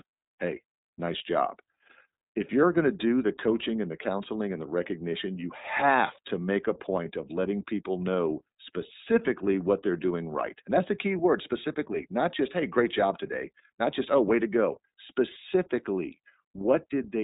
hey, nice job. If you're going to do the coaching and the counseling and the recognition, you have to make a point of letting people know specifically what they're doing right. And that's the key word specifically, not just, hey, great job today, not just, oh, way to go. Specifically, what did they